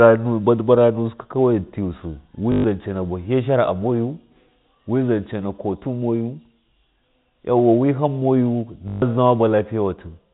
wɨ bara nusɨ kawai ndi tuji wi zance na kotu moyu yauwa wɨham moyu ndi zama tlafiya watii